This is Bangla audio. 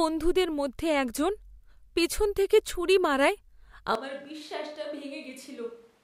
বন্ধুদের মধ্যে একজন পেছন থেকে ছুরি মারায় আমার বিশ্বাসটা ভেঙে গেছিল।